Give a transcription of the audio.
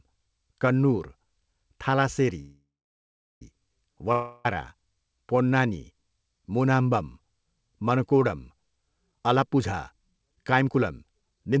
Kannur, Thalassery, Ponnani, Munambam, Manakodam, Alappuzha, Kayamkulam,